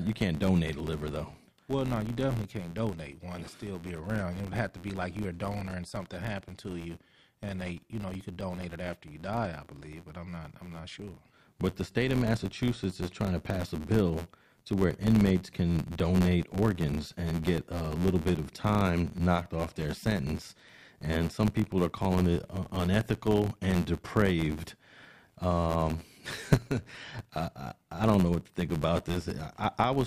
You can't donate a liver though well, no, you definitely can't donate one and still be around. It would have to be like you're a donor and something happened to you, and they, you know, you could donate it after you die, I believe, but I'm not, I'm not sure. But the state of Massachusetts is trying to pass a bill to where inmates can donate organs and get a little bit of time knocked off their sentence. And some people are calling it uh, unethical and depraved. Um, I, I, don't know what to think about this. I, I, was